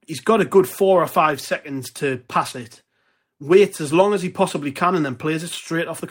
He's got a good four or five seconds to pass it. Waits as long as he possibly can and then plays it straight off the